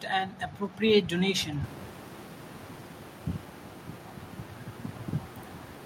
an appropriate donation